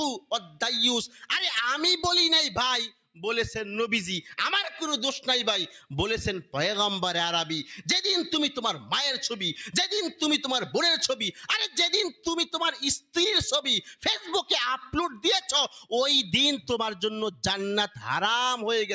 আরে আমি বলি নাই ভাই বলেছেন নবীজি আমার কোনো দোষ নাই ভাই বলেছেন পয়গম্বর আরবি যেদিন তুমি তোমার মায়ের ছবি যেদিন তুমি তোমার বোনের ছবি আরে যেদিন তুমি তোমার স্ত্রীর ছবি ফেসবুকে আপলোড দিয়েছ ওই দিন তোমার জন্য জান্নাত হারাম হয়ে